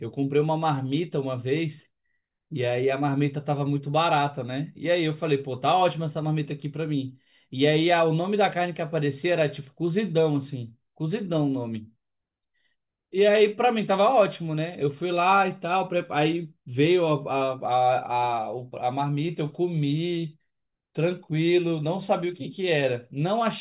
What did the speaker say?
Eu comprei uma marmita uma vez e aí a marmita tava muito barata, né? E aí eu falei, pô, tá ótima essa marmita aqui pra mim. E aí ah, o nome da carne que aparecia era tipo cozidão, assim. Cozidão o nome. E aí, pra mim, tava ótimo, né? Eu fui lá e tal, pre- aí veio a, a, a, a, o- a marmita, eu comi, tranquilo, não sabia o que que era. Não achei